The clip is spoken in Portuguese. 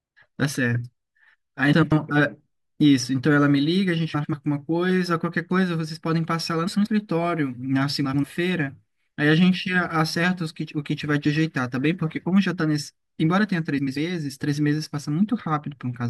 Tá certo. Ah, então, ah, isso. Então ela me liga, a gente marca uma coisa, qualquer coisa, vocês podem passar lá no escritório na segunda-feira. Aí a gente a- acerta os que, o que tiver de ajeitar, tá bem? Porque como já tá nesse. Embora tenha três meses, três meses passa muito rápido para um